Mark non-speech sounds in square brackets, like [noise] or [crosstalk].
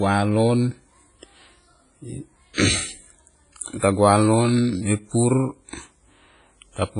gua lon [noise] ta gua lon mepur